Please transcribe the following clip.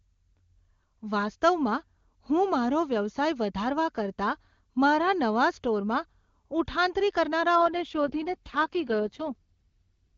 વાસ્તવમાં હું મારો વ્યવસાય વધારવા કરતાં મારા નવા સ્ટોરમાં ઉઠાંતરી કરનારાઓને શોધીને થાકી ગયો છું.